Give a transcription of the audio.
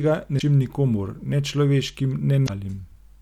tega privoščim nikomur, ne človeškim ne živalim.